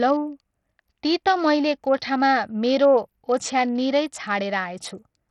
लौ, ती त मैले कोठामा मेरो ओछ्याननिरै छाडेर आएछु,